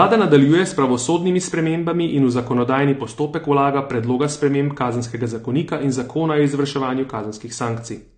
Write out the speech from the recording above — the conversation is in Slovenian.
Vlada nadaljuje s pravosodnimi spremembami in v zakonodajni postopek vlaga predloga sprememb kazenskega zakonika in zakona o izvrševanju kazenskih sankcij.